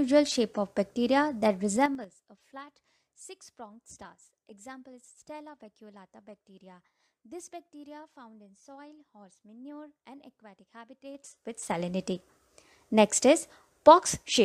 shape of bacteria that resembles a flat six-pronged star. Example is Stella vacuolata bacteria. This bacteria found in soil, horse manure and aquatic habitats with salinity. Next is box-shaped